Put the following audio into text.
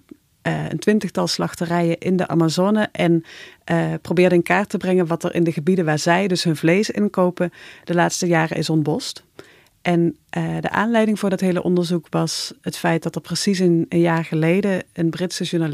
eh, een twintigtal slachterijen in de Amazone en uh, probeerde in kaart te brengen wat er in de gebieden waar zij dus hun vlees inkopen de laatste jaren is ontbost. En eh, de aanleiding voor dat hele onderzoek was het feit dat er precies een, een, jaar geleden een Britse journalist